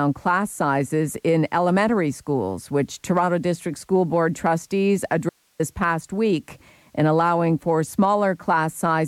class sizes in elementary schools, which Toronto District School Board trustees addressed this past week in allowing for smaller class sizes